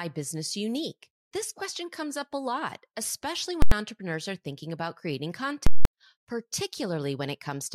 my business unique? This question comes up a lot, especially when entrepreneurs are thinking about creating content, particularly when it comes to